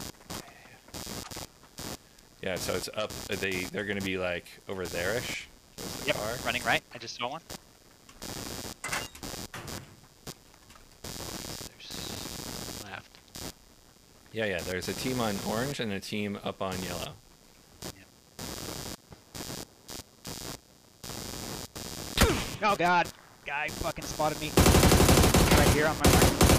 Yeah, yeah, so it's up. Uh, they they're gonna be like over there-ish. Where's the yep, car? Running right. I just saw one. Yeah, yeah. There's a team on orange and a team up on yellow. Oh god, guy fucking spotted me right here on my